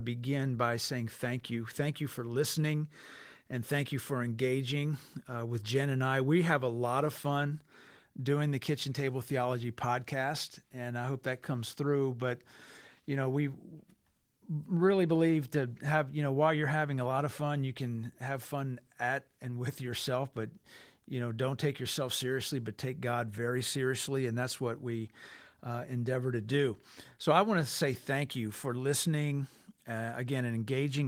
begin by saying thank you. Thank you for listening, and thank you for engaging uh, with Jen and I. We have a lot of fun doing the Kitchen Table Theology podcast, and I hope that comes through. But, you know, we really believe to have you know while you're having a lot of fun you can have fun at and with yourself but you know don't take yourself seriously but take god very seriously and that's what we uh, endeavor to do so i want to say thank you for listening uh, again and engaging